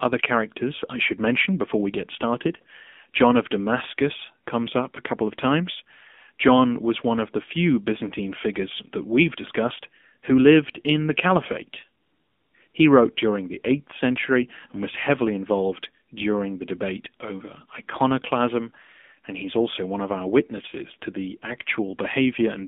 other characters I should mention before we get started. John of Damascus comes up a couple of times. John was one of the few Byzantine figures that we've discussed who lived in the Caliphate, he wrote during the 8th century and was heavily involved during the debate over iconoclasm, and he's also one of our witnesses to the actual behavior and